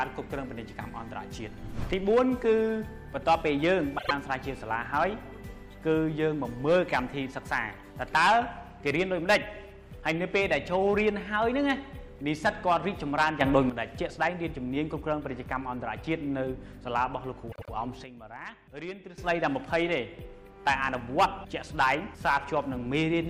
បន្នគ្រប់គ្រងពាណិជ្ជកម្មអន្តរជាតិទី4គឺបន្ទាប់ពីយើងបានស្រាវជ្រាវសាលាហើយគឺយើងមកមើលកម្មវិធីសិក្សាតើតើគេរៀនដូចម្ដេចហើយនៅពេលដែលចូលរៀនហើយហ្នឹងណានិស្សិតគាត់រីកចម្រើនយ៉ាងដូចម្ដេចជាក់ស្ដែងរៀនជំនាញគ្រប់គ្រងពាណិជ្ជកម្មអន្តរជាតិនៅសាលារបស់លោកគ្រូអមសេងបារារៀនទ្រឹស្ដីតែ20ទេតែអនុវត្ត ជាក់ស្ដែងស្រាភ្ជាប់នឹងមេរៀន